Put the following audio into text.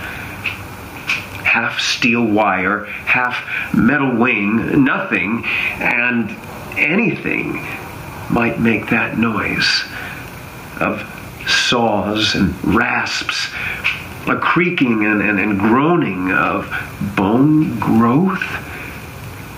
half steel wire, half metal wing, nothing, and anything might make that noise of saws and rasps, a creaking and, and, and groaning of bone growth